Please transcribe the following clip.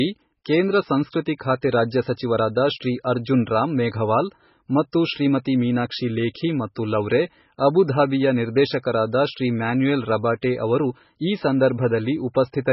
ಕೇಂದ್ರ ಸಂಸ್ಕೃತಿ ಖಾತೆ ರಾಜ್ಯ ಸಚಿವರಾದ ಶ್ರೀ ಅರ್ಜುನ್ ರಾಮ್ ಮೇಘವಾಲ್ ಮತ್ತು ಶ್ರೀಮತಿ ಮೀನಾಕ್ಷಿ ಲೇಖಿ ಮತ್ತು ಲೌವ್ರೆ ಅಬುಧಾಬಿಯ ನಿರ್ದೇಶಕರಾದ ಶ್ರೀ ಮ್ಯಾನುಯೆಲ್ ರಬಾಟೆ ಅವರು ಈ ಸಂದರ್ಭದಲ್ಲಿ ಉಪಸ್ಥಿತರಿದ್ದರು.